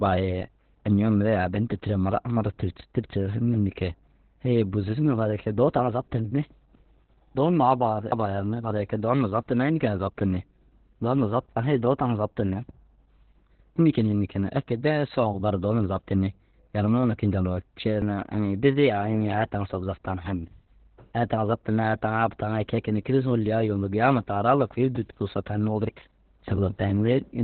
abbaa ye añima mire ye abbari hundu tira ye mura amma ara tûrtu. Tûrtuu ru unnu înni? Hêe bûuze sumai farigire kee « doo taŋa zaptinni » doo numa abbaa ru abbaa yalimuu ru farigire kee « doo numa zaptinnaa înni kege ru zaptinni? Hei doo taŋa zaptinni, înni keene înni keene ekee deere sowuu bara dou nuruu zaptinni ». Yalimuu na kiñji Alla u cee ni inii « dizii aa » yinii « aya taŋuu sop zaptaan » fan ni « aya taŋa zaptinna aya taŋa abba taŋai kii ai keene kînesiŋo lîgaa yôomil giyaama taara Alla kui ru dûrtu dusoo tani nuudurug » yi.